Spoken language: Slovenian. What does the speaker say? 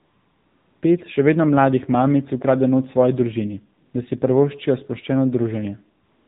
Pet še vedno mladih mamic ukrade noč svoji družini, da si privoščijo sproščeno druženje.